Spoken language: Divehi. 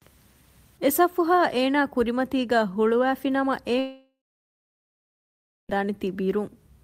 އެސަފުހާ އޭނާ ކުރިމަތީގައި ހުޅުވައިފިނަމަ އޭނާ ނުވެދާނެތީ ބިރުން